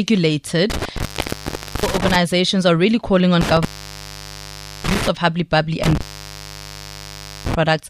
regulated, organizations are really calling on of hubbly bubbly products